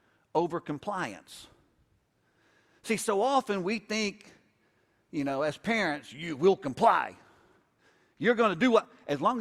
over compliance. See, so often we think, you know, as parents, you will comply. You're going to do what? As long